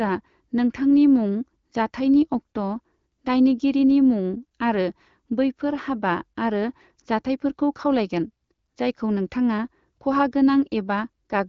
नोंथांनि मुं, जाथायनि अक्ट', दायनिगिरिनि मुं, आरो बैफोर हाबा आरो जाथायफोरखौ खावलायगोन, जायखौ नोंथाङा खहागोनां एबा